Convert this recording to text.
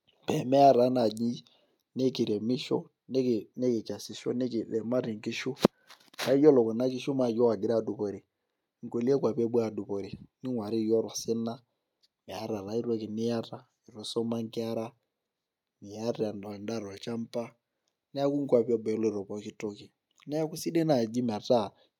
amu eya taa naaje nikiremisho, nikikeaisho nikidimari nkishu. naa iyiolo Kuna kishu naa iyiook ogira aadupore, kulie kuapi epuo aadupore. ninguari iyiook tosina. meeta taa ae toki niyata eitu eisuma nkera. miata edaa tolchampa. neeku nkuapi eboo eloito pooki toki. neeku sidai naaji metaa